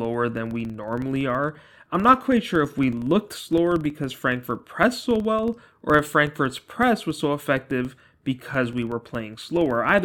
slower than we normally are. I'm not quite sure if we looked slower because Frankfurt pressed so well, or if Frankfurt's press was so effective because we were playing slower. Either